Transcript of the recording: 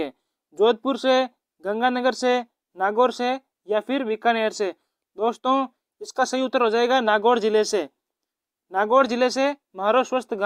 है जोधपुर से गंगानगर से नागौर से या फिर बीकानेर से दोस्तों इसका सही उत्तर हो जाएगा नागौर जिले से नागौर जिले से महारो स्वस्थ